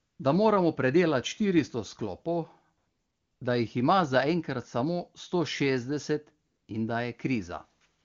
Da moramo predelat štiristo sklopov, da jih ima zaenkrat samo sto šestdeset in da je kriza.